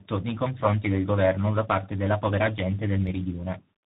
nei confronti del governo da parte della povera gente del meridione.